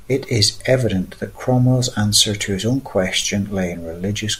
It is evident that Cromwell's answer to his own question lay in religious